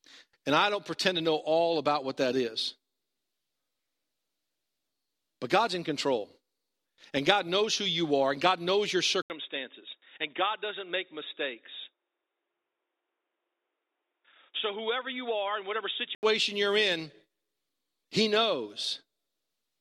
And I don't pretend to know all about what that is. But God's in control. And God knows who you are, and God knows your circumstances, and God doesn't make mistakes. So, whoever you are and whatever situation you're in, He knows.